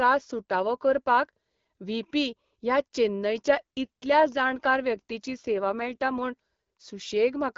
त्रास सुटावो करपाक व्ही. पी. ह्या चेन्नयच्या इतल्या जाणकार व्यक्तीची सेवा मेळटा म्हूण सुशेग म्हाका.